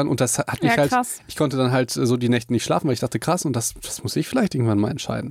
war, und das hat mich ja, halt, ich konnte dann halt äh, so die Nächte nicht schlafen, weil ich dachte, krass, und das, das muss ich vielleicht irgendwann mal entscheiden.